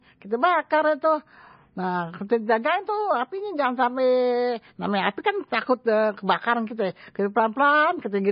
kite bakar deh tuh, nah kite jagain tuh apinye jangan sampe namanye api kan takut kebakaran kite, kite pelan pelan kite